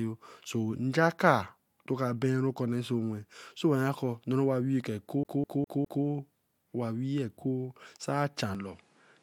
so njaka oka benru okonee nwen. so wa yan ko aneraka wee eko, wee ye eko a chan lor, see yeeh